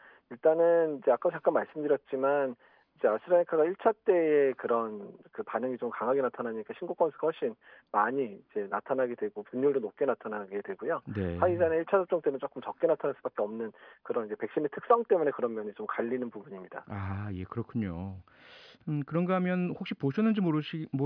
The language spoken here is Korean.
일단은 이제 아까 잠깐 말씀드렸지만 이제 아스트라제네카가 1차 때의 그런 그 반응이 좀 강하게 나타나니까 신고 건수가 훨씬 많이 이제 나타나게 되고 분율도 높게 나타나게 되고요. 네. 화이자는 1차 접종 때는 조금 적게 나타날 수밖에 없는 그런 이제 백신의 특성 때문에 그런 면이 좀 갈리는 부분입니다. 아, 예, 그렇군요. 음, 그런가 하면 혹시 보셨는지 모르시,